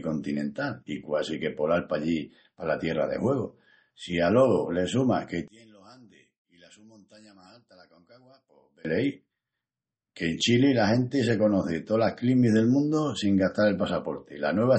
continental i quasi que polal pallí pala Tierra del Huegu. Si alogu le sumas que tien los Andis i la su montaña más alta, l'Aconcagua, pos veleí, que en Chili la genti se conoci tolos climis del mundu sin gastal el passaporti. La Nueva